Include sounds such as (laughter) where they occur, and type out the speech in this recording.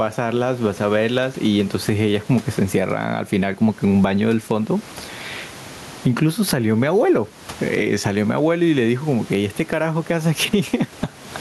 pasarlas, vas a verlas y entonces ellas como que se encierran al final como que en un baño del fondo Incluso salió mi abuelo. eh, salió mi abuelo y le dijo como que, ¿y este carajo qué hace aquí? (laughs)